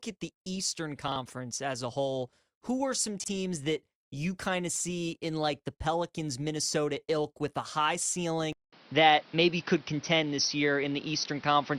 at the Eastern Conference as a whole, who are some teams that you kind of see in like the Pelicans, Minnesota ilk with a high ceiling that maybe could contend this year in the Eastern Conference